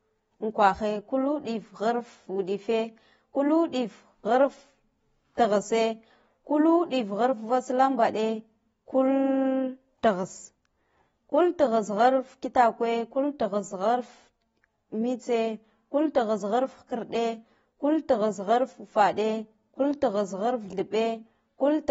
kuluɗigharfuɗife, kuluɗifgharftighisse, kuluɗifgharfvaslambaɗe, kultighis, kulthighisgharkitakwe, kultighisgharf mitse, kultighisgharfkhikirɗe, kultighisgharfufede, kultighisgharftheɓɓ,